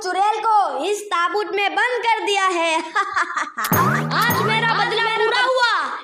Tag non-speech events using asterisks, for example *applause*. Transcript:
चुड़ैल को इस ताबूत में बंद कर दिया है *laughs* आज मेरा बदला पूरा हुआ